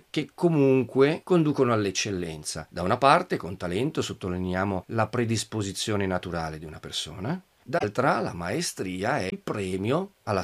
che comunque conducono all'eccellenza. Da una parte, con talento sottolineiamo la predisposizione naturale di una persona, dall'altra la maestria è premio alla